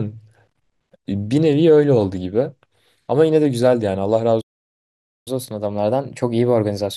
Bir nevi öyle oldu gibi. Ama yine de güzeldi yani. Allah razı olsun adamlardan. Çok iyi bir organizasyondu.